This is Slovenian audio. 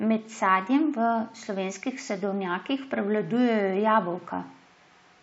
Med sadjem v slovenskih sadovnjakih prevladujejo jabolka.